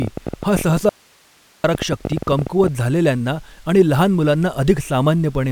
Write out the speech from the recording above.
हा सहसा रोगप्रतिकारकशक्ती कमकुवत झालेल्यांना आणि लहान मुलांना अधिक सामान्यपणे